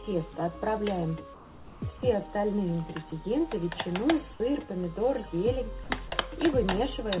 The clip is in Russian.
тесто отправляем все остальные ингредиенты, ветчину, сыр, помидор, зелень и вымешиваем